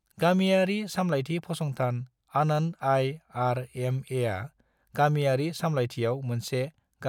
गामियारि सामलायथि फसंथान आनन्द आई.आर.एम.ए. आ गामियारि सामलायथियाव मोनसे